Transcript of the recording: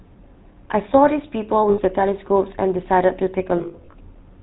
I saw these people with the telescopes and decided to take a look